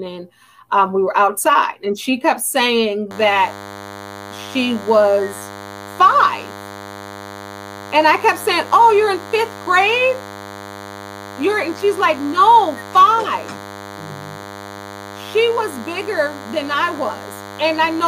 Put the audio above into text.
in, um, we were outside, and she kept saying that she was five. And I kept saying, Oh, you're in fifth grade? You're and she's like, no, five. She was bigger than I was. And I know